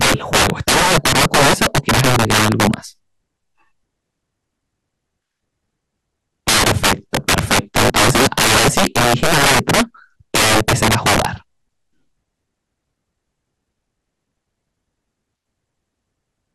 del juego. ¿Estamos de acuerdo con eso o quieres agregar algo más? Perfecto, perfecto. Entonces, ahora sí, elige la letra para empezar a jugar.